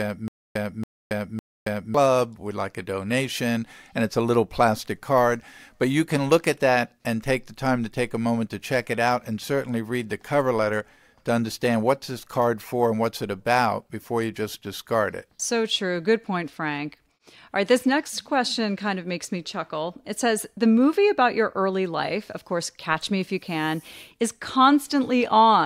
been club. We'd like a donation, and it's a little plastic card. But you can look at that and take the time to take a moment to check it out and certainly read the cover letter to understand what's this card for and what's it about before you just discard it. So true. Good point, Frank. All right, this next question kind of makes me chuckle. It says The movie about your early life, of course, Catch Me If You Can, is constantly on,